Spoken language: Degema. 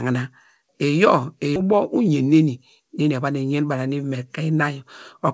en̄an̄inã, iyor iyi ubo uyen ne ni banu ivom ekeiniuna